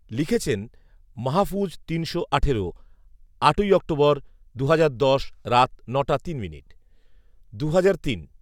লিখেছেন, মাহফুজ তিনশো আঠেরো, আটই অক্টোবর, দু'হাজার দশ, রাত ন'টা তিন মিনিট। দু'হাজার তিন